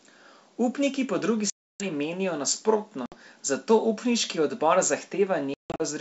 Upniki po drugi menijo nasprotno, zato upniški odbor zahteva njeno